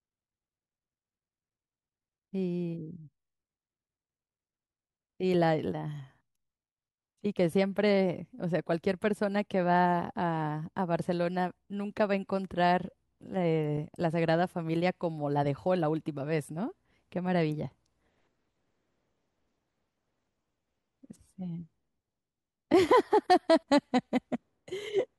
Y, y la, la- Y que siempre, o sea, cualquier persona que va a, a Barcelona nunca va a encontrar eh, la Sagrada Familia como la dejó la última vez, ¿no? Qué maravilla. Sí.